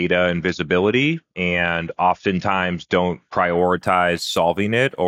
data and visibility, and oftentimes don't prioritize solving it